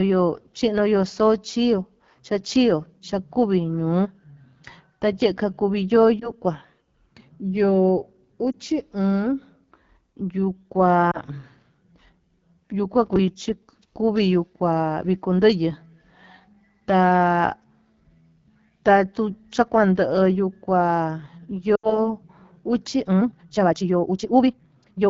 ño'o chiño yo'o xo'o chió chachio chakuvi ño'o, tayeka kuvii yo'o kuá yo'o uchi o'on yuu kua yuu kua kuichi kuvii yuu kuá vikon ndoyo'ó, ta'a tayuu kuachan ndoyo kuá yo'ó uchi o'on chava chiyo uchí uvii yo'ó